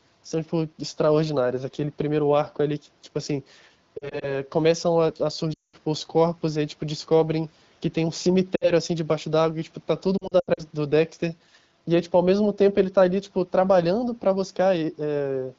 são, tipo, extraordinárias. Aquele primeiro arco ali que, tipo assim é, começam a, a surgir, tipo, os corpos e aí, tipo, descobrem que tem um cemitério, assim, debaixo d'água e, tipo, tá todo mundo atrás do Dexter. E aí, tipo, ao mesmo tempo ele tá ali, tipo, trabalhando pra buscar e, é,